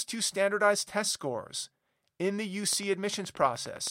to standardized test scores, in the UC admissions process,